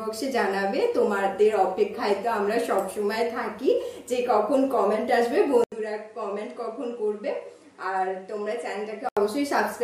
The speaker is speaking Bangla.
বক্সে জানাবে তোমাদের অপেক্ষায় তো আমরা সব সময় থাকি যে কখন কমেন্ট আসবে বন্ধুরা কমেন্ট কখন করবে আর তোমরা চ্যানেলটাকে অবশ্যই সাবস্ক্রাইব